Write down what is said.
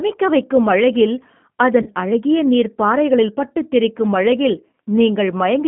பிரமிக்க வைக்கும் அழகில், அதன் அழகிய நீர் பாறைகளில் பட்டுத் தெரிக்கும் அழகில் நீங்கள்